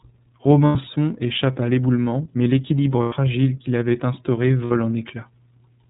Robinson échappe à l'éboulement, mais l'équilibre fragile qu'il avait instauré vole en éclats.